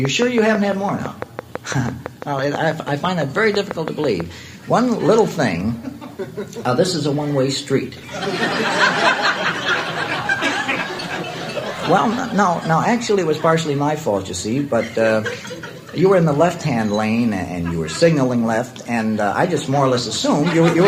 you sure you haven't had more now? now I, I, find that very difficult to believe. One little thing uh, this is a one way street. well, no, no, actually, it was partially my fault, you see, but. Uh, you were in the left-hand lane and you were signaling left, and uh, I just more or less assumed you, you were